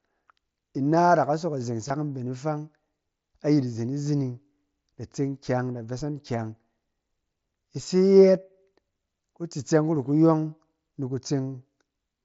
ina da ka sok azeng sak ni mben ifang ayit izen izining, ida tseng kyaang ida bessɔng kyaang. Ise yɛɛt kutstsɛng kuti kuyɔn niki tseng